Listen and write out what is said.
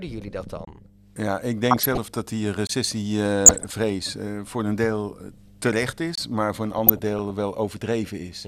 jullie dat dan? Ja, ik denk zelf dat die recessievrees eh, eh, voor een deel eh, terecht is, maar voor een ander deel wel overdreven is.